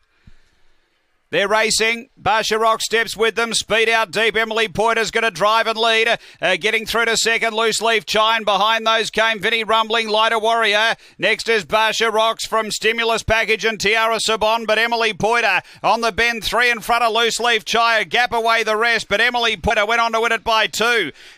They're racing. Basharok steps with them. Speed out deep. Emily Pointer's going to drive and lead. Uh, getting through to second. Loose Leaf Chine. Behind those came Vinnie Rumbling, Lighter Warrior. Next is Basharok's from Stimulus Package and Tiara Sabon. But Emily Pointer on the bend. Three in front of Loose Leaf Chaya. Gap away the rest. But Emily Pointer went on to win it by two.